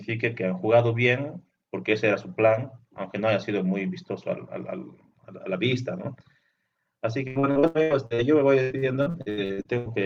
significa que han jugado bien porque ese era su plan, aunque no haya sido muy vistoso al, al, al, a la vista, ¿no? Así que bueno, bueno amigos, este, yo me voy despidiendo, eh, tengo que